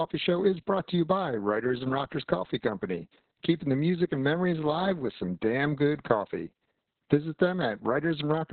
Coffee Show is brought to you by Writers and Rockers Coffee Company, keeping the music and memories alive with some damn good coffee. Visit them at